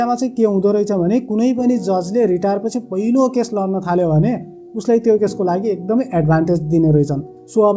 चाहिँ के हुँदो रहेछ भने कुनै पनि जजले रिटायरपछि पहिलो केस लड्न थाल्यो भने उसलाई त्यो केसको लागि एकदमै एडभान्टेज दिने रहेछन् सो अब